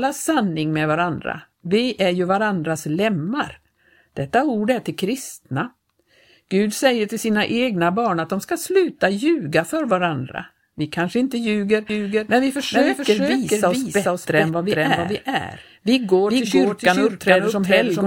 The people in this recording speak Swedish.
sanning med varandra. Vi är ju varandras lemmar. Detta ord är till kristna. Gud säger till sina egna barn att de ska sluta ljuga för varandra. Vi kanske inte ljuger, men vi försöker visa oss bättre än vad vi är. Vi går till kyrkan och uppträder som helgon